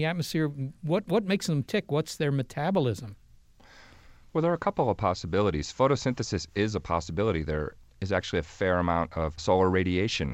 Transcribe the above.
atmosphere? What, what makes them tick? What's their metabolism? Well, there are a couple of possibilities. Photosynthesis is a possibility. There is actually a fair amount of solar radiation